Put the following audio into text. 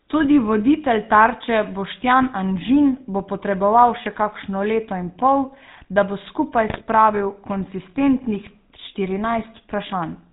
Tudi voditelj Tarče Boštjan Anžin bo potreboval še kakšno leto in pol, da bo skupaj spravil konsistentnih štirinajst vprašanj.